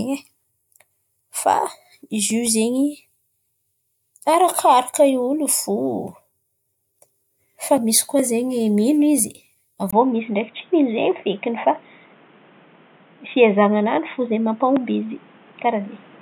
zen̈y. Fà izy io zen̈y arakaraka i olo io fo, fa misy koà zen̈y mino izy, avy iô misy koà tsy mino zen̈y fekiny fa fiezahan̈a nany fo zen̈y mampahomby izy, kàraha zen̈y.